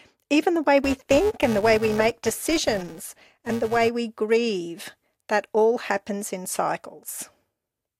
even the way we think and the way we make decisions and the way we grieve. That all happens in cycles.